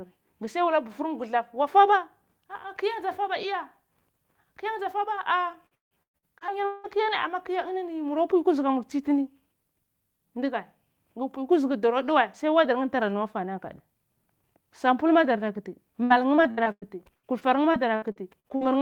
gsiya wula bufum wulab wa fava a'a kyan za fava iya kyan za fava aa kan yar mta kyanni amana kyanini ni mura pwui kuzugh ka mur ta chitin ndga gpui kuzugu dara diwae sai wazar nge tra nuwa fa negae sampul ma dar da kti mal ma dara kti kudfarnae ma dara kti kum ma